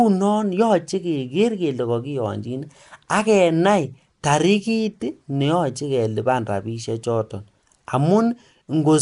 ngunon yoche kegeer kele kokiyonji aK kenai tarikt neyoche kelipan rapisiek choton amun